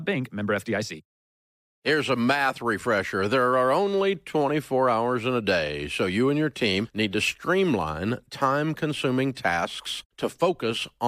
Bank, member FDIC. Here's a math refresher. There are only 24 hours in a day, so you and your team need to streamline time consuming tasks to focus